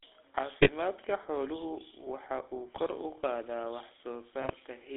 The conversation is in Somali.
Caafimaadka xooluhu waxa uu kor u qaadaa wax soo saarka